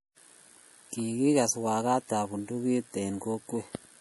Kingigas waketab bundukit eng bikap kokwet